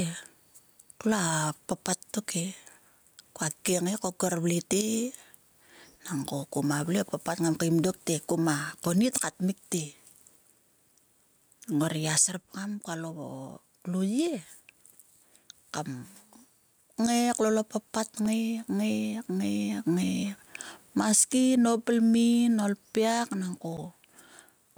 klua papat tok e. Kua kiengai ko ku her vle te nangko o papat ngam kaim dok te kom konit ka tmik te ngor gia serpgam kualo klo yie kam ngai klol o papat kngai kngai. maski nop lmin o i piak nangko